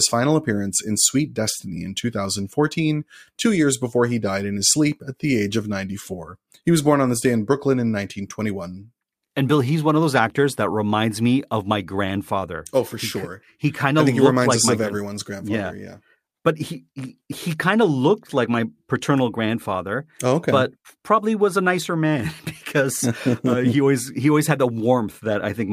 his final appearance in Sweet Destiny in 2014, two years before he died in his sleep at the age of 94. He was born on this day in Brooklyn in 1921. And Bill, he's one of those actors that reminds me of my grandfather. Oh, for he, sure. He kind of reminds like us of everyone's grandfather. Yeah. yeah. But he he, he kind of looked like my paternal grandfather. Oh, okay. But probably was a nicer man because uh, he always he always had the warmth that I think